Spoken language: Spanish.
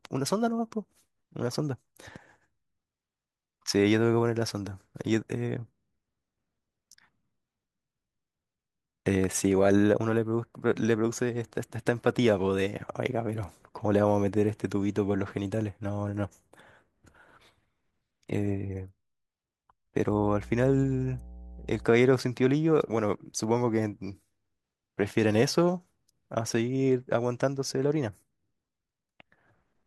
una sonda nomás, po. Una sonda. Sí, yo tuve que poner la sonda. ahí eh, eh, sí, igual a uno le, produ- pro- le produce esta, esta, esta empatía, po, de, oiga, pero ¿cómo le vamos a meter este tubito por los genitales? No, no, no. Eh, pero al final el caballero sintió lío, bueno, supongo que... Prefieren eso a seguir aguantándose la orina.